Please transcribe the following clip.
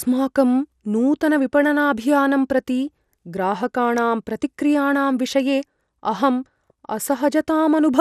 अस्माकं नूतनविपणनाभियानं प्रति ग्राहकाणां प्रतिक्रियाणां विषये अहम् असहजताम्